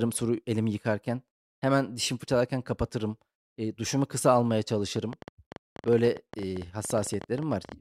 suyu elimi yıkarken. Hemen dişim fırçalarken kapatırım. Eee, duşumu kısa almaya çalışırım. Böyle, eee, hassasiyetlerim var.